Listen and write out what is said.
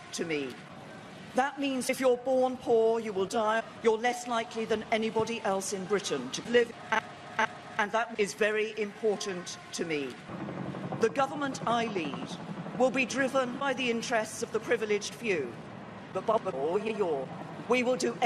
to me. That means if you're born poor, you will die. You're less likely than anybody else in Britain to live, and that is very important to me. The government I lead will be driven by the interests of the privileged few. But, we will do